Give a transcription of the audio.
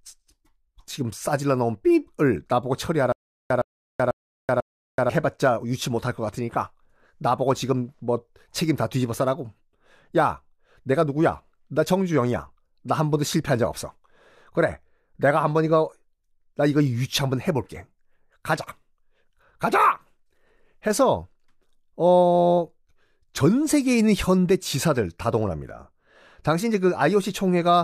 지금 싸질러 놓은 삐을 나보고 처리하라고 해봤자 유치 못할 것 같으니까 나보고 지금 뭐 책임 다 뒤집어 써라고 야, 내가 누구야? 나 정주영이야. 나 한 번도 실패한 적 없어. 그래, 내가 한 번 이거 나 이거 유치 한번 해볼게. 가자. 가자! 해서 어, 전 세계에 있는 현대 지사들 다동을 합니다. 당시 이제 그 IOC 총회가